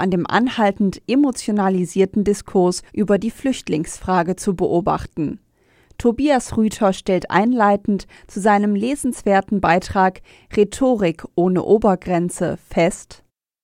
an dem anhaltend emotionalisierten Diskurs über die Flüchtlingsfrage zu beobachten. Tobias Rüther stellt einleitend zu seinem lesenswerten Beitrag Rhetorik ohne Obergrenze fest